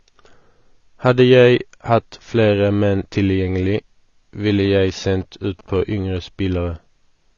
Hadde jeg hatt flere menn tilgjengelig, ville jeg sendt utpå yngre spillere.